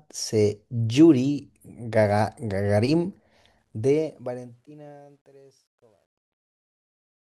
C. Yuri Gaga- Gagarin. de Valentina Andrés Kovac. No, es así.